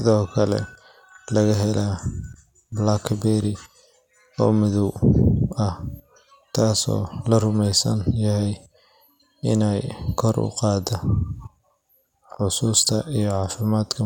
sidoo kale laga helaa blackberry oo madow ah, taasoo la rumeysan yahay inay kor u qaaddo xusuusta iyo caafimaadka